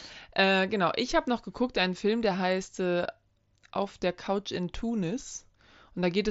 Äh, genau, ich habe noch geguckt, einen Film, der heißt äh, Auf der Couch in Tunis. Und da geht